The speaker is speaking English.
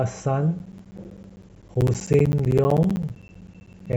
Hossan Leong